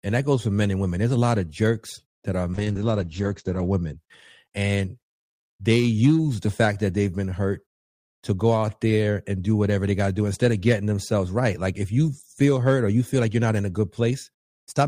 And that goes for men and women. There's a lot of jerks that are men, there's a lot of jerks that are women. And they use the fact that they've been hurt to go out there and do whatever they got to do instead of getting themselves right. Like if you feel hurt or you feel like you're not in a good place, stop